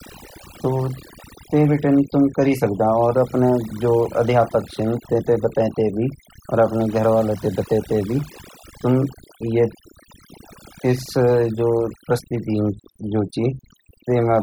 तो तै बटिन तुम करी सकदा और अपने जो अध्यपक छ तैं थैं बतइ तै भी और अपना घर वालों तै बतये भी तुम इस जो परिस्थित जु छ तै म